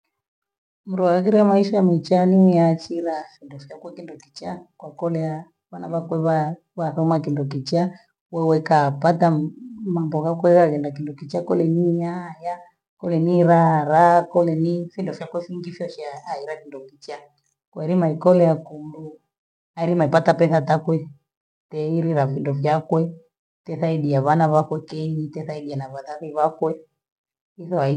Mloagila maisha yamechania achila, ndefikauko eti ndokichaa kwakolea maana bakubha bhakoma kindo kichaa, wewe eka apatam mwangabhako we alienda kindo kichaa kule nyunyaa aya, kule niraa ara, kule nimfi ashakosi ningishwa shaa ila kindo kichaa, kweli maikole akumru, ani nataka penga kakwe, teiri la kindo kyakwe, tethaidya bhana bhakwe teni, tesaidya na vazazi vakwe, hivyo waishi